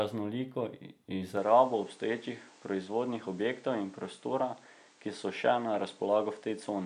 raznoliko izrabo obstoječih proizvodnih objektov in prostora, ki so še na razpolago v tej coni.